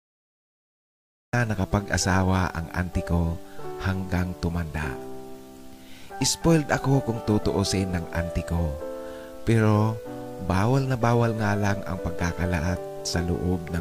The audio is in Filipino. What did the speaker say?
kaya na nakapag-asawa ang auntie ko hanggang tumanda. Spoiled ako kung tutuusin ng auntie ko. Pero bawal na bawal nga lang ang pagkakalaat sa loob ng